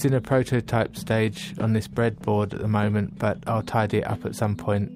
in a prototype stage on this breadboard at the moment, but I'll tidy it up at some point